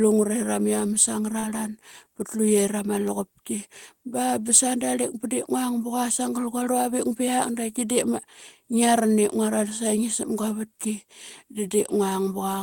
da mams angra rlan pt luiera ma luqupki. De nguang bqaitki sangl guarlua vik biak ngiarn ip ngua rarl saingi sap guavatki nguang bqua